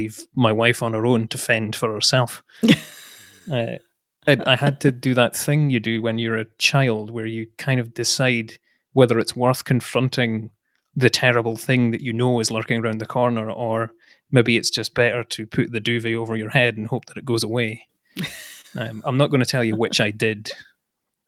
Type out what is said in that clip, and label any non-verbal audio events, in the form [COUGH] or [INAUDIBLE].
leave my wife on her own to fend for herself. [LAUGHS] Uh, I, I had to do that thing you do when you're a child where you kind of decide whether it's worth confronting the terrible thing that you know is lurking around the corner, or maybe it's just better to put the duvet over your head and hope that it goes away. [LAUGHS] um, I'm not going to tell you which I did